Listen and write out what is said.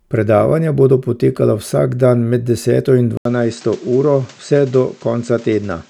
Predavanja bodo potekala vsak dan med deseto in dvanajsto uro, vse do konca tedna.